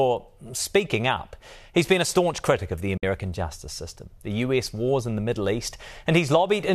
or speaking up. He's been a staunch critic of the American justice system, the US wars in the Middle East, and he's lobbied